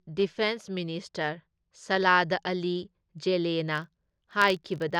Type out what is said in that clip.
defence minister Salad Ali ꯖꯦꯂꯦꯅ ꯍꯥꯢꯈꯤꯕꯗ